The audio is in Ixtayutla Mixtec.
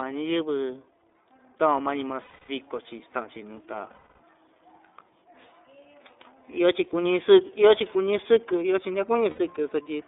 ñiyɨvɨ takuan mañi maa viko‑chi sta'an‑chi nu ta iyo‑chi kuñi sɨk iyo‑chi kuñi sɨkɨ iyo‑chi ñakuñi sɨkɨ sotyi